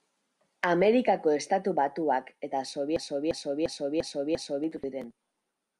Amerikako Estatu Batuak eta Sobietar aritu ziren.